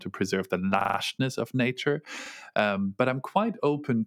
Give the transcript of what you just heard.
to preserve the lushness of nature. Um, but I'm quite open